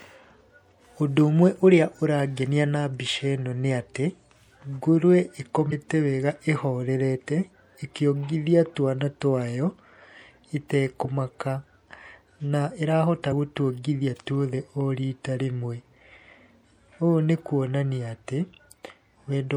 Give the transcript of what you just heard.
Ũndũ ũmwe ũrĩa ũrangenia na mbica ĩno nĩ atĩ ngũrũwe ĩkomete wega ĩhorerete ĩkĩongithia twana twayo ĩtekũmaka. Na ĩrahota gũtuongithia tuothe o rita rĩmwe. Ũũ nĩ kuonania atĩ, wendo